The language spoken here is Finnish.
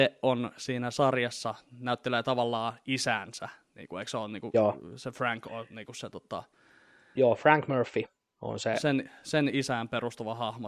on siinä sarjassa, näyttelee tavallaan isänsä, niin kuin, eikö se ole niin kuin, Joo. se Frank on niin kuin se tota... Joo, Frank Murphy on se. Sen, sen isään perustuva hahmo